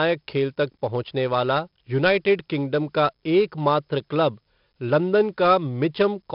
खेल तक पहुंचने वाला यूनाइटेड किंगडम का एकमात्र क्लब लंदन का मिचम